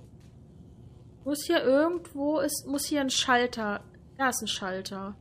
hier irgendwo, ist, muss hier ein Schalter. Da ist ein Schalter.